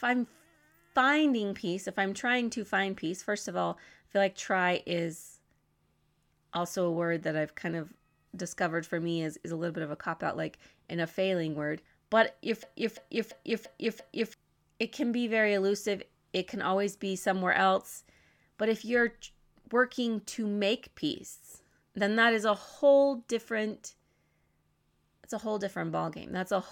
I'm finding peace, if I'm trying to find peace, first of all, I feel like try is also a word that I've kind of discovered for me is, is a little bit of a cop out, like in a failing word. But if it can be very elusive. It can always be somewhere else. But if you're working to make peace, then that is a whole different it's a whole different ballgame. That's a